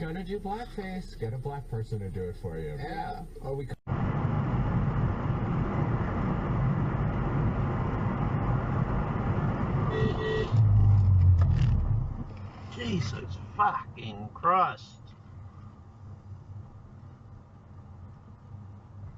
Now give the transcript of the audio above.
gonna do blackface, get a black person to do it for you. Yeah. Oh, we. Jesus fucking Christ.